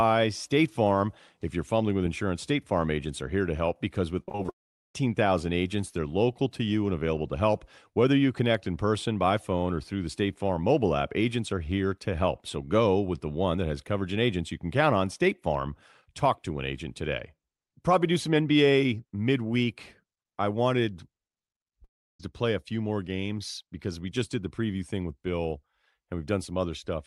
by State Farm. If you're fumbling with insurance, State Farm agents are here to help because with over 19,000 agents, they're local to you and available to help. Whether you connect in person, by phone, or through the State Farm mobile app, agents are here to help. So go with the one that has coverage and agents you can count on, State Farm. Talk to an agent today. Probably do some NBA midweek I wanted to play a few more games because we just did the preview thing with Bill and we've done some other stuff